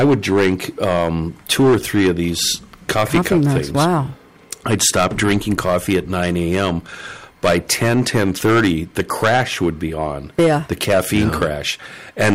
would drink um, two or three of these coffee, coffee cup things. Wow! I'd stop drinking coffee at 9 a.m. By 10, 10.30, the crash would be on. Yeah. The caffeine yeah. crash, and